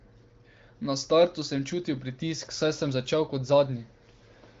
Na startu sem čutil pritisk, saj sem začel kot zadnji.